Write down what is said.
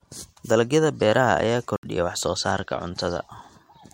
Dalagyada beeraha ayaa kordhiya wax soo saarka cuntada.